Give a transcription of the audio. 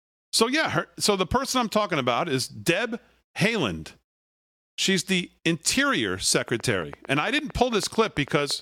So yeah, her, so the person I'm talking about is Deb Haland. She's the interior secretary. And I didn't pull this clip because